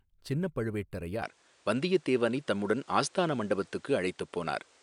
சின்னப் பழுவேட்டரையார் வந்தியத்தேவனைத் தம்முடன் ஆஸ்தான மண்டபத்துக்கு அழைத்துப் போனார்.